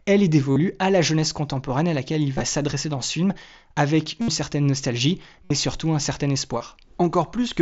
elle est dévolue à la jeunesse contemporaine à laquelle il va s'adresser dans ce film, avec certaine nostalgie, mais surtout un certain espoir. Encore plus que